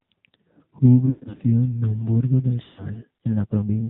Hube nació en Naumburgo del Saale en la provincia